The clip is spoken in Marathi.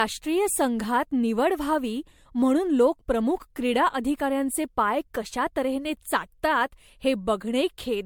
राष्ट्रीय संघात निवड व्हावी म्हणून लोक प्रमुख क्रीडा अधिकार्यांचे पाय कशा तऱ्हेने चाटतात हे बघणे